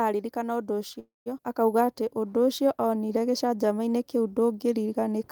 araririkana ũndũ ũcio .Akauga atĩ ũndũ ũcio onire gicanjama-ini kiũ ndũngĩriganĩka.